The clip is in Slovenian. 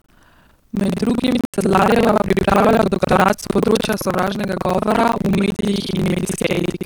Med drugim Sedlarjeva pripravlja doktorat s področja sovražnega govora v medijih in medijske etike.